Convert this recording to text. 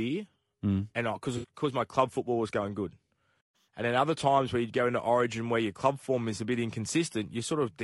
fear mm. and because because my club football was going good. And then other times where you'd go into Origin where your club form is a bit inconsistent, you sort of